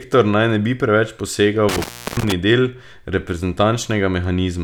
naj ne bi preveč posegal del reprezentančnega mehanizma.